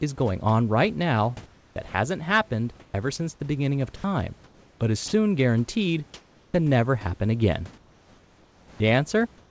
is going on right now that hasn't happened ever since the beginning of time, but is soon guaranteed to never happen again? The answer?